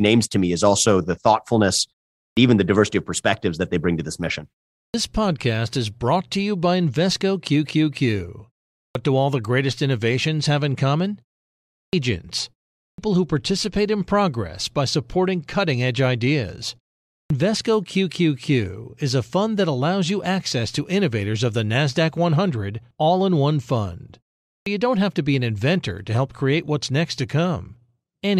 names to me is also the thoughtfulness even the diversity of perspectives that they bring to this mission. This podcast is brought to you by Invesco QQQ. What do all the greatest innovations have in common? Agents, people who participate in progress by supporting cutting edge ideas. Invesco QQQ is a fund that allows you access to innovators of the NASDAQ 100 all in one fund. you don't have to be an inventor to help create what's next to come.